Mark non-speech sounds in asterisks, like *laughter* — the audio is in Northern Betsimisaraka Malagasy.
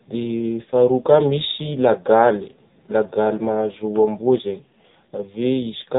*hesitation* faharoa ka misy lagaly, lagaly mahazo amboa zay, avy eo izy